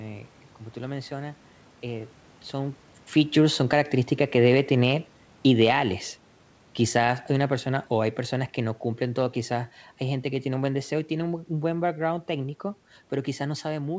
como tú lo mencionas, eh, son features, son características que debe tener ideales. Quizás hay una persona o hay personas que no cumplen todo, quizás hay gente que tiene un buen deseo y tiene un, buen background técnico, pero quizás no sabe mucho